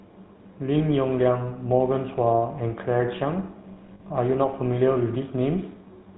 Lim Yong Liang Morgan Chua and Claire Chiang are you not familiar with these names